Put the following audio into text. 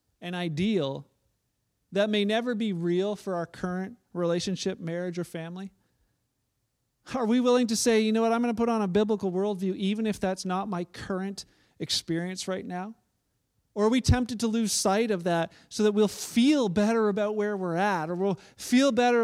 an ideal that may never be real for our current relationship, marriage or family? Are we willing to say, you know what, I'm going to put on a biblical worldview, even if that's not my current experience right now? Or are we tempted to lose sight of that so that we'll feel better about where we're at, or we'll feel better